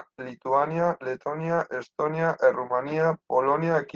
Lituania, Letonia, Estonia, Errumania, Polonia